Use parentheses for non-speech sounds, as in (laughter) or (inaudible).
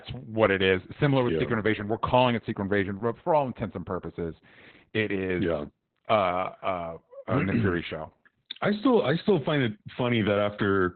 what it is. Similar with yeah. Secret Invasion. We're calling it Secret Invasion, but for all intents and purposes, it is yeah. uh, uh, a Nick Fury show. (clears throat) I still I still find it funny that after